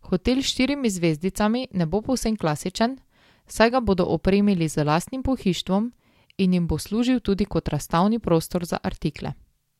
Hotel s štirimi zvezdicami ne bo povsem klasičen, saj ga bodo opremili z lastnim pohištvom in jim bo služil tudi kot razstavni prostor za artikle.